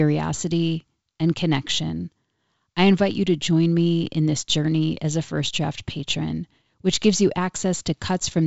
curiosity, and connection. I invite you to join me in this journey as a first draft patron, which gives you access to cuts from